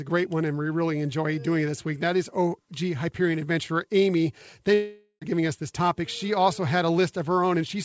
a great one and we really enjoy doing it this week. That is OG Hyperion Adventurer Amy. Thank giving us this topic. She also had a list of her own and she